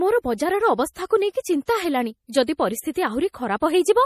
ମୋର ବଜାରର ଅବସ୍ଥାକୁ ନେଇକି ଚିନ୍ତା ହେଲାଣି । ଯଦି ପରିସ୍ଥିତି ଆହୁରି ଖରାପ ହେଇଯିବ?